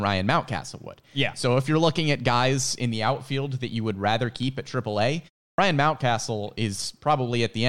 Ryan Mountcastle would. Yeah. So if you're looking at guys in the outfield that you would rather keep at AAA, Ryan Mountcastle is probably at the